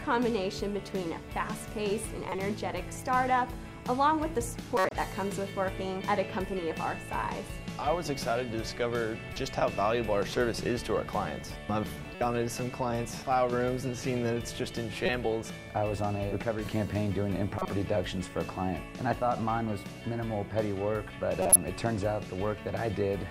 combination between a fast-paced and energetic startup along with the support that comes with working at a company of our size. I was excited to discover just how valuable our service is to our clients. I've gone into some clients' file rooms and seen that it's just in shambles. I was on a recovery campaign doing improper deductions for a client, and I thought mine was minimal petty work, but um, it turns out the work that I did